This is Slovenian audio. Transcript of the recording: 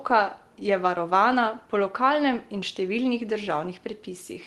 je varovana po lokalnem in številnih državnih predpisih.